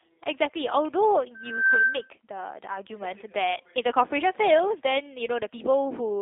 exactly although you can make the argument that if the corporation fails then you know the people who